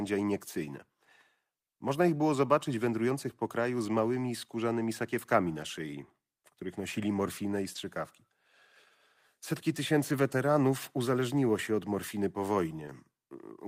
iniekcyjne. Można ich było zobaczyć wędrujących po kraju z małymi skórzanymi sakiewkami na szyi, w których nosili morfinę i strzykawki. Setki tysięcy weteranów uzależniło się od morfiny po wojnie.